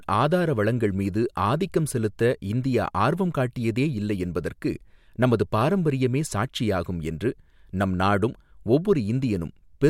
ஆதாரவளங்கள் மீது ஆதிக்கம் செலுத்த இந்தியா ஆர்வம்காட்டியதேயில்லை, என்பதற்கு நமது பாரம்பரியமே சாட்சியாகும் என்று நம் நாடும் ஒவ்வொரு இந்தியனும்